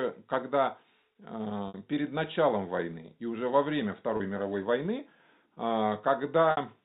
когда э, перед началом войны и уже во время Второй мировой войны, э, когда